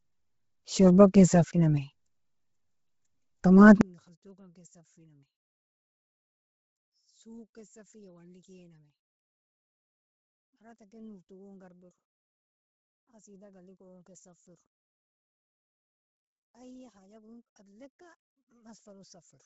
shorba ken safinami, tamatimga khaltokan ken safinami, swo ken safija, walikenami marat ken norty garbero, asidaga adlikon ken safiro, ay hajaga oin adlika masfalog safiro.